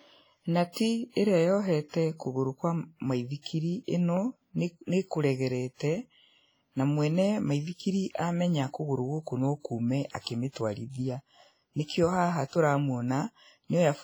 Nati ĩrĩa yohete kũgũrũ kwa maithikiri ĩno nĩ, nĩ kũregerete, na mwene maithikiri amenya kũgũrũ gũkũ no kume akĩmĩtwarithia. Nĩkĩo haha tũramwona nĩ oya